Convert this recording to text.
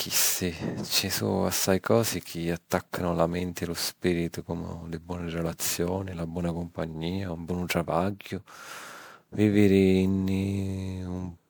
chisti? Ci su' assai cosi chi attàccanu la menti e lu spìritu, comu li boni relazioni, la bona cumpagnìa, un bonu travagghiu, vìviri nni un